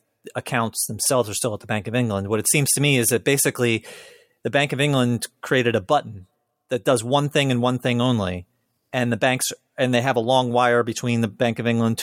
accounts themselves are still at the Bank of England. What it seems to me is that basically the Bank of England created a button that does one thing and one thing only, and the banks and they have a long wire between the Bank of England